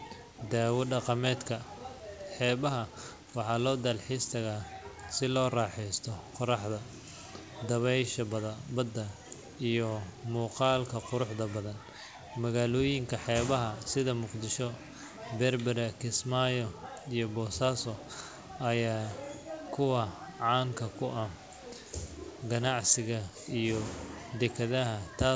dawo kuwa daqamedka ah xebaha waxa lo talxis taga sii loo raxeysto qoraxda iyo dawesha bada iyo muqalka quraxda badhan magaloyinka xebaha sidhii muqdisho, berbera, kismayo iyo bosaso aya kuwa canga kuah ganacsiga iyo dekadaha tasi